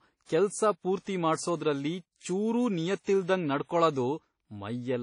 ಕೆಲ್ಸ ಪೂರ್ತಿ ಮಾಡ್ಸೋದ್ರಲ್ಲಿ ಚೂರೂ ನಿಯತ್ತಿಲ್ದಂಗ್ ನಡ್ಕೊಳದು ಮೈಯೆಲ್ಲ